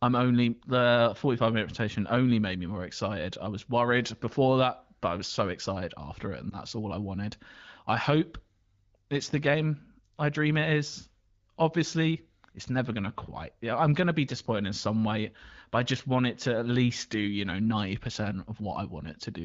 I'm only the 45 minute rotation only made me more excited. I was worried before that, but I was so excited after it, and that's all I wanted. I hope it's the game I dream it is. Obviously, it's never going to quite. Yeah, I'm going to be disappointed in some way, but I just want it to at least do, you know, 90% of what I want it to do